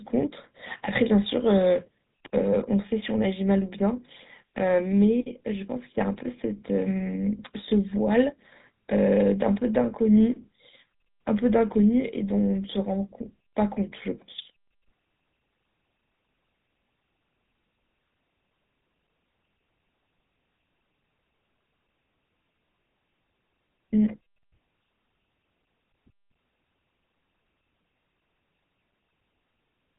compte. Après, bien sûr, euh, euh, on sait si on agit mal ou bien. Euh, mais je pense qu'il y a un peu cette, euh, ce voile euh, d'un peu d'inconnu, un peu d'inconnu et dont on ne se rend com- pas compte, je pense. Mm,